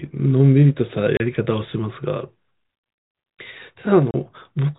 のんびりとしたやり方をしてますが、ただあの、僕